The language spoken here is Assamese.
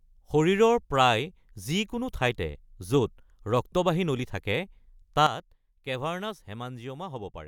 শৰীৰৰ প্ৰায় যিকোনো ঠাইতে য’ত ৰক্তবাহী নলী থাকে তাত কেভাৰ্নাছ হেমাঞ্জিঅ’মা হ’ব পাৰে।